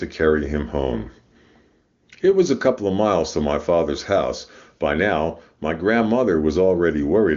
to carry him home. It was a couple of miles to my father's house. By now, my grandmother was already worried